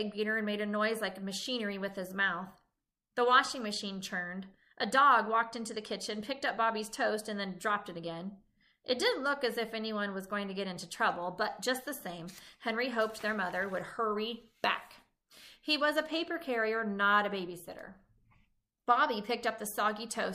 egg beater and made a noise like machinery with his mouth. The washing machine churned. A dog walked into the kitchen, picked up Bobby's toast, and then dropped it again. It didn't look as if anyone was going to get into trouble, but just the same, Henry hoped their mother would hurry back. He was a paper carrier, not a babysitter. Bobby picked up the soggy toast